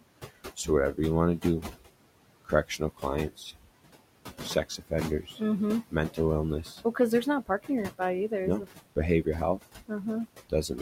So, whatever you want to do correctional clients, sex offenders, mm-hmm. mental illness. Well, because there's not park nearby either. No. A... Behavior health. Uh huh. Doesn't